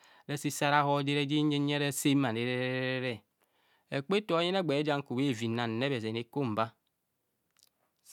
rasaa ara họr ja nyinyi a ra saa mani re re re oyina egbee ja nkubhạvi na nep ezen ekomba,